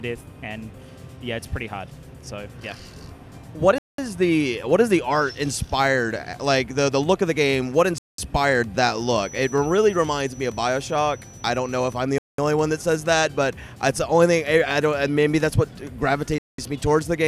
permadeath, and yeah, it's pretty hard. So yeah. What is the what is the art inspired like the the look of the game? What inspired that look? It really reminds me of Bioshock. I don't know if I'm the only one that says that, but it's the only thing I, I don't. Maybe that's what gravitates me towards the